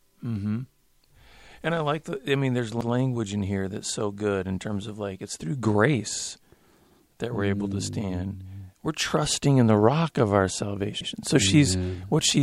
Mm-hmm. And I like the. I mean, there's language in here that's so good in terms of like it's through grace that we're able to stand. Mm. We're trusting in the rock of our salvation. So she's what she's